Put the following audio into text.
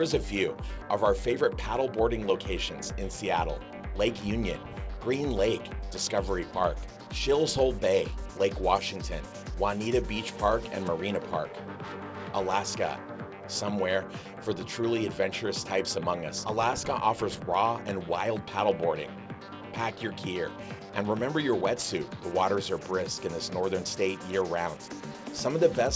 is a view of our favorite paddleboarding locations in Seattle. Lake Union Green Lake, Discovery Park, Shilshole Bay, Lake Washington, Juanita Beach Park and Marina Park, Alaska, somewhere for the truly adventurous types among us. Alaska offers raw and wild paddleboarding. Pack your gear and remember your wetsuit. The waters are brisk in this northern state year round. Some of the best